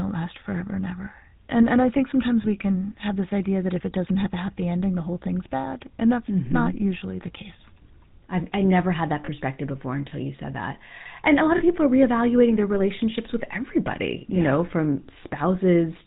don't last forever and ever. And and I think sometimes can have this idea that if it doesn't have a happy ending, the whole thing's bad, and that's mm-hmm. not usually the case. I, I never had that perspective before until you said that. And a lot people are reevaluating their relationships with everybody, you yeah. know, from spouses